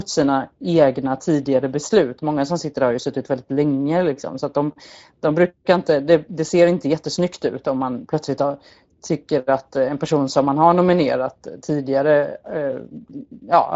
sina egna tidigare beslut. Många som sitter där har ju suttit väldigt länge liksom, så att de, de brukar inte, det, det, ser inte jättesnyggt ut om man plötsligt har, tycker att eh, en person som man har nominerat tidigare, eh, ja,